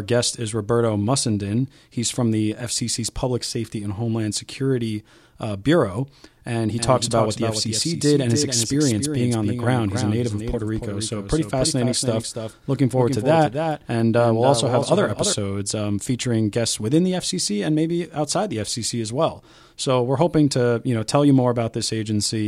guest is Roberto Mussenden. He's from the FCC's Public Safety and Homeland Security uh, Bureau, and he talks about what the FCC did and his experience being on the ground. He's a native of Puerto Rico, so pretty fascinating stuff. Looking forward to that. And uh, we'll also have other episodes um, featuring guests within the FCC and maybe outside the FCC as well. So we're hoping to, you know, tell you more about this agency